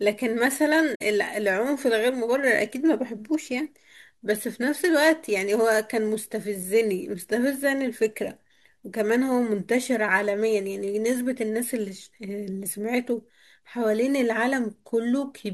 لكن مثلا ال- العنف الغير مبرر اكيد ما بحبوش يعني بس في نفس الوقت يعني هو كان مستفزني مستفزني الفكرة وكمان هو منتشر عالميا يعني نسبة الناس اللي, ش... اللي سمعته حوالين العالم كله